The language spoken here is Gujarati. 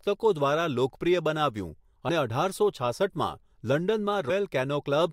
પુસ્તકો દ્વારા લોકપ્રિય બનાવ્યું અને અઢારસો છાસઠમાં લંડનમાં રોયલ કેનો ક્લબ